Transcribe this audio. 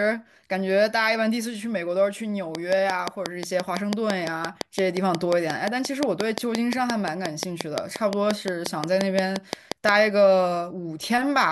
感觉大家一般第一次去美国都是去纽约呀，或者是一些华盛顿呀这些地方多一点，哎，但其实我对旧金山还蛮感兴趣的，差不多是想在那边待个五天吧。